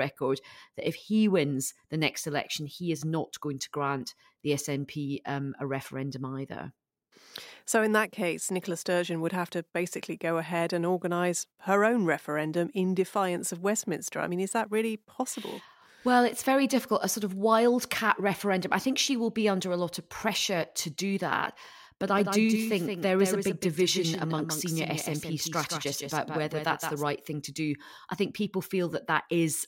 record that if he wins the next election, he is not going to grant the SNP um, a referendum either. So, in that case, Nicola Sturgeon would have to basically go ahead and organise her own referendum in defiance of Westminster. I mean, is that really possible? Well, it's very difficult, a sort of wildcat referendum. I think she will be under a lot of pressure to do that. But I do think there is a big division amongst senior SNP strategists about whether that's the right thing to do. I think people feel that that is